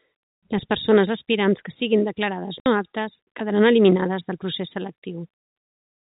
Les persones aspirants que siguin declarades no aptes quedaran eliminades del procés selectiu.